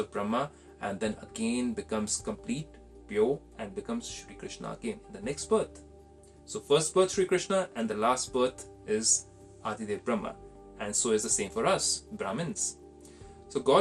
of Brahma and then again becomes complete pure and becomes Sri Krishna again in the next birth. So, first birth Sri Krishna and the last birth is Adidev Brahma. And so is the same for us, Brahmins. So, God